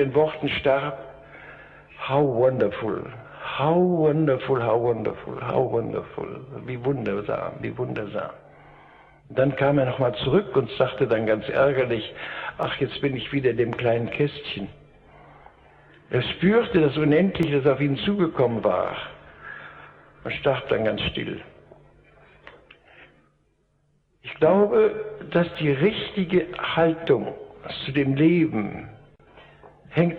den Worten starb, how wonderful, how wonderful, how wonderful, how wonderful, wie wundersam, wie wundersam. Dann kam er nochmal zurück und sagte dann ganz ärgerlich, ach, jetzt bin ich wieder dem kleinen Kästchen. Er spürte das Unendliche, das auf ihn zugekommen war und starb dann ganz still. Ich glaube, dass die richtige Haltung zu dem Leben hängt